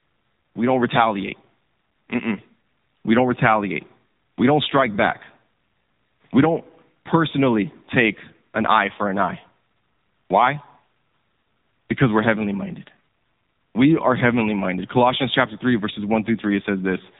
We don't retaliate. Mm-mm. We don't retaliate. We don't strike back. We don't personally take an eye for an eye. Why? Because we're heavenly minded. We are heavenly minded. Colossians chapter 3, verses 1 through 3, it says this